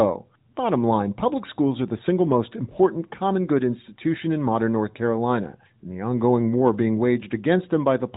ago. Bottom line, public schools are the single most important common good institution in modern North Carolina, and the ongoing war being waged against them by the